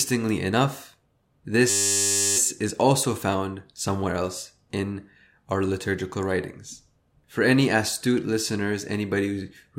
interestingly enough, this is also found somewhere else in our liturgical writings. For any astute listeners, anybody who